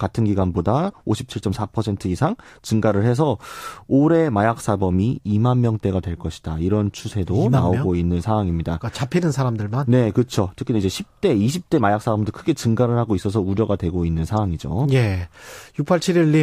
같은 기간보다 57.4% 이상 증가를 해서 올해 마약 사범이 2만 명대가 될 것이다. 이런 추세도 나오고 명? 있는 상황입니다. 그러니까 잡히는 사람들만? 네, 그렇죠. 특히 특히나 이제 10대, 20대 마약 사범도 크게 증가를 하고 있어서 우려가 되고 있는 상황이죠. 예. 6871님,